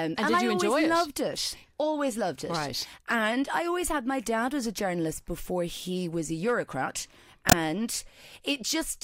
and, and, did I you enjoy it? Loved it. Always loved it. Right. And I always had my dad as a journalist before he was a Eurocrat, and it just